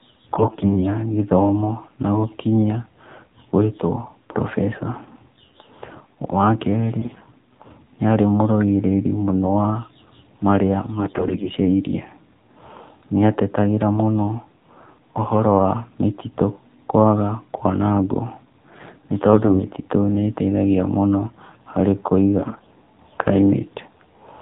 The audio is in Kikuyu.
gĩthomo na gũkinyia gwĩtwo professor. Wakerĩ nĩ arĩ mũrũĩrĩri mũno wa marĩa matũrigicĩirie. Nĩ atetagĩra mũno ũhoro wa mĩtitũ kwaga kwanagwo nĩ tondũ mĩtitũ nĩ ĩteithagia mũno harĩ kũiga climate.